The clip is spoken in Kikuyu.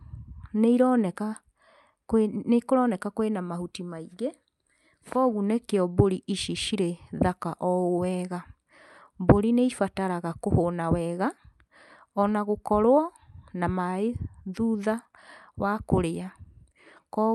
nĩironeka kwĩ, nĩkũroneka kwĩna mahuti maingĩ kogu nĩkĩo mbũri ici cirĩ thaka oũũ wega. Mbũri nĩ ibataraga kũhũna wega ona gũkorwo na maaĩ thutha wa kũrĩa,